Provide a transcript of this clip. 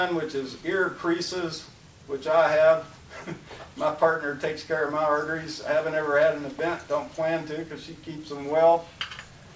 which is ear creases, which I have. my partner takes care of my arteries. I haven't ever had an event, don't plan to because she keeps them well.